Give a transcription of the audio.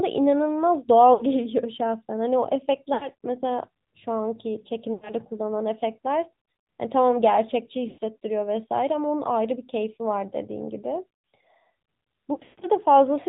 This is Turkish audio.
inanılmaz doğal geliyor şahsen. Hani o efektler mesela şu anki çekimlerde kullanılan efektler yani tamam gerçekçi hissettiriyor vesaire ama onun ayrı bir keyfi var dediğin gibi. Bu filmde de fazlasıyla